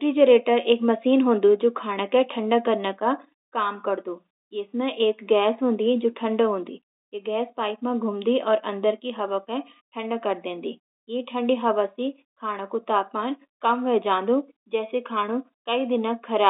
रेफ्रिजिरेटर एक मशीन होदी जु खाने क ठंडा रखने का काम करदी छ। इमें एक गैस होदी जु ठंडी हों दी । य गैस पाइप में घूमती छ और भीतर की हवा क ठंडा कर देती छ। इ ठंडी हवा से खाने कु तापमान कम वाई जांदु, जिसी खाने को खराब